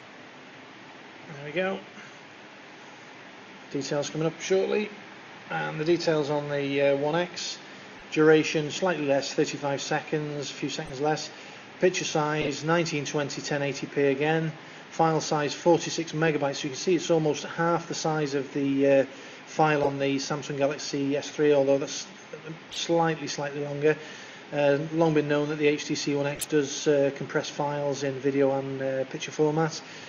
there we go details coming up shortly and the details on the One X uh, duration slightly less 35 seconds a few seconds less Picture size 1920 1080p again. File size 46 megabytes. So you can see it's almost half the size of the uh, file on the Samsung Galaxy S3, although that's slightly, slightly longer. Uh, long been known that the HTC One X does uh, compress files in video and uh, picture formats.